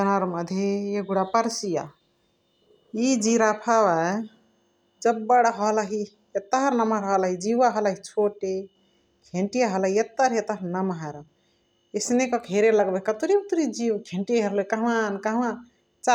जनावर मधे यगुडा पर्सिय । इ गिरफवा जबड हलहि, यतहर नम्हर हलही जिउव हलही छोते घेन्तिकी हलही यतहर नम्हर एसने कह के हेरेलग्बही कतुरी उतुरी जिउ घेन्तिकी हेरेले कहवान कहवा